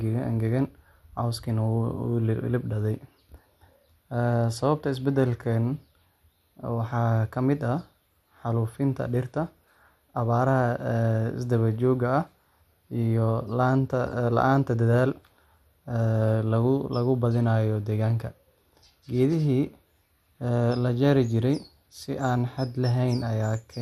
engegan, cawskiina wuu libdhey. Sababaha isbeddelkan waxaa ka mid ah xaalufinta dhirta, abaaraha isdaba jooga ah, iyo la’aanta dadaal lagu badbaadinayo deegaanka. Geedihii la jari jiray si aan xad lahayn ayaa